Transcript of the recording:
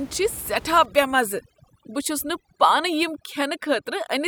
چھ سیٹھاہ بےٚ مزٕہ، بہٕ چھُس نہٕ پان یَم كھٮ۪نہٕ خٲطرٕ أنتھ